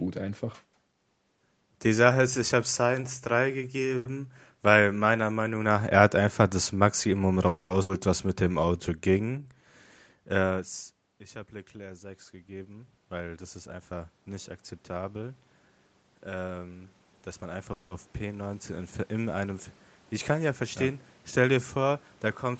gut einfach. Die Sache ist, ich habe Sainz 3 gegeben, weil meiner Meinung nach, er hat einfach das Maximum rausgeholt, was mit dem Auto ging. Äh, ich habe Leclerc 6 gegeben, weil das ist einfach nicht akzeptabel. Ähm, dass man einfach auf P19 in, in einem. Ich kann ja verstehen, ja. stell dir vor, da kommt